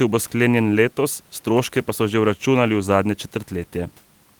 bo sklenjen letos, stroške pa so že vračunali v zadnje četrtletje.